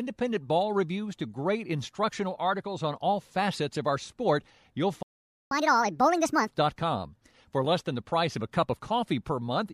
independent ball reviews to great instructional articles on all facets of our sport, you'll find it all at bowlingthismonth.com. For less than the price of a cup of coffee per month,